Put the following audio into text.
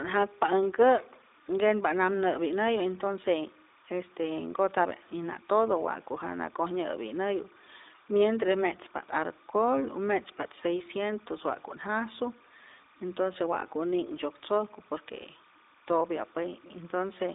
jakpa äj nkä', nkenpa't nap nä'pinayu, entonce este nkojtapya't'ijna todo ja'ku jana koj nyä'pinäyu, mientre me'tzpa't arcol o me'tzpa't seicientos wa'ka't jasu, entonce wa'ku't ni'ktzyok tzojku por que topya pue intonce,